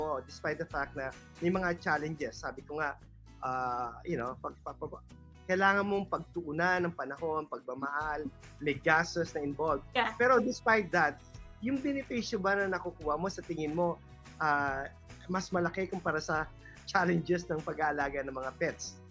mo, despite the fact na may mga challenges, sabi ko nga, uh, you know, pag, pag, pag, kailangan mong pagtuunan ng panahon, pagmamahal, may gastos na involved. Yeah. Pero despite that, yung beneficyo ba na nakukuha mo sa tingin mo, uh, mas malaki kumpara sa challenges ng pag-aalaga ng mga pets?